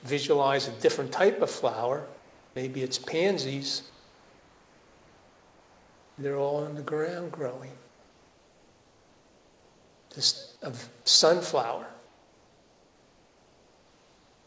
visualize a different type of flower. Maybe it's pansies. And they're all on the ground growing. This a sunflower.